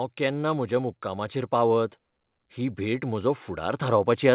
केन्ना म्हज्या मुक्कामाचेर पावत? ही भेट म्हजो फुडार थारावपाची आसा